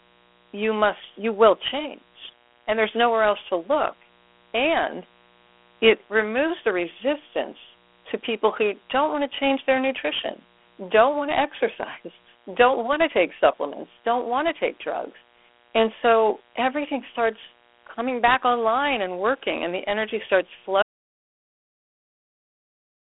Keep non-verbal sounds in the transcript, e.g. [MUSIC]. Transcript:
you must, you will change. And there's nowhere else to look. And it removes the resistance to people who don't want to change their nutrition don't want to exercise, [LAUGHS] don't want to take supplements, don't want to take drugs. And so everything starts coming back online and working, and the energy starts flowing.